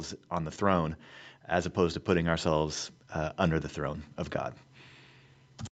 on the throne as opposed to putting ourselves uh, under the throne of God.